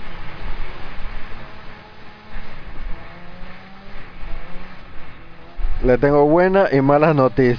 Le tengo buenas y malas noticias.